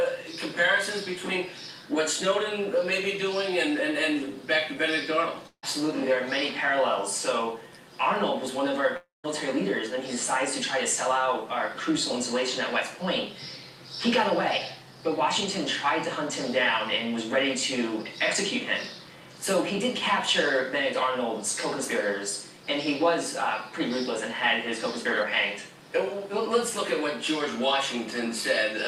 comparisons between what Snowden uh, may be doing and, and, and back to Benedict Arnold? Absolutely, there are many parallels. So Arnold was one of our military leaders, and then he decides to try to sell out our crucial installation at West Point. He got away, but Washington tried to hunt him down and was ready to execute him. So he did capture Benedict Arnold's co-conspirators, and he was uh, pretty ruthless and had his co-conspirator hanged. Let's look at what George Washington said.